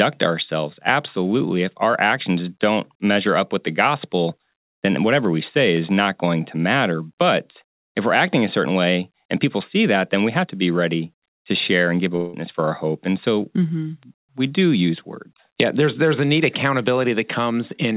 ourselves. Absolutely. If our actions don't measure up with the gospel, then whatever we say is not going to matter. But if we're acting a certain way and people see that, then we have to be ready to share and give a witness for our hope. And so mm-hmm we do use words. Yeah, there's there's a neat accountability that comes in